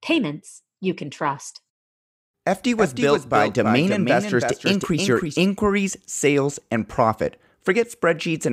Payments you can trust. Efty was built by domain investors to increase your inquiries, sales, and profit. Forget spreadsheets and